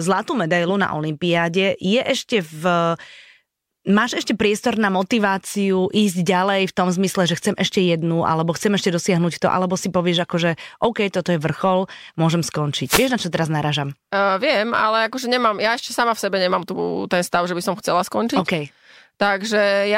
zlatú medailu na Olympiáde, je ešte v máš ešte priestor na motiváciu ísť ďalej v tom zmysle, že chcem ešte jednu, alebo chcem ešte dosiahnuť to, alebo si povieš akože OK, toto je vrchol, môžem skončiť. Vieš, na čo teraz naražam? Uh, viem, ale akože nemám, ja ešte sama v sebe nemám tu, ten stav, že by som chcela skončiť. Okay. Takže ja